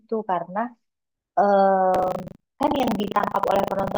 karena em, kan yang ditangkap oleh penonton